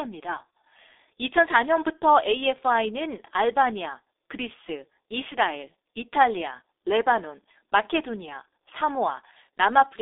2004년부터 AFI는 알바니아, 그리스, 이스라엘, 이탈리아, 레바논, 마케도니아, 사모아, 남아프리카,